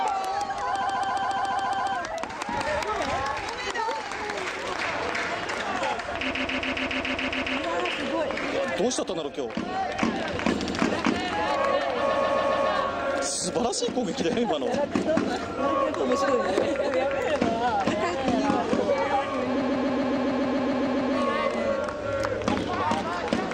どうしたったんだろう今日素晴らしい攻撃だよ今の。